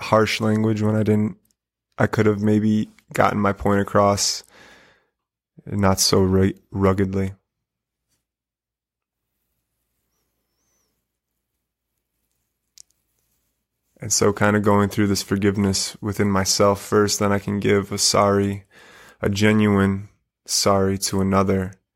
harsh language when I didn't. I could have maybe gotten my point across not so ruggedly. And so, kind of going through this forgiveness within myself first, then I can give a sorry, a genuine sorry to another